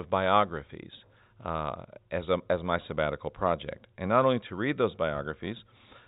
biographies uh, as, a, as my sabbatical project. And not only to read those biographies,